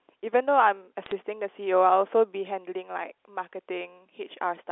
even though I'm assisting the c_e_o I'll also be handling like marketing h_r stuff